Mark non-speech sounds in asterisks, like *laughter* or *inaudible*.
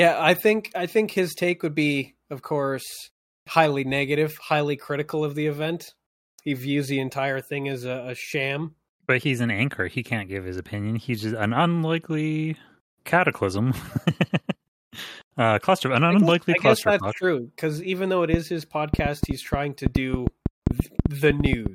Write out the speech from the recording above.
Yeah, I think I think his take would be, of course, highly negative, highly critical of the event. He views the entire thing as a, a sham. But he's an anchor. He can't give his opinion. He's just an unlikely cataclysm. *laughs* uh, cluster, an unlikely I guess, cluster. I guess that's true. Because even though it is his podcast, he's trying to do th- the news.